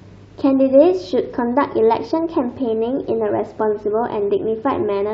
candidates should conduct election campaigning in a responsible and dignified manner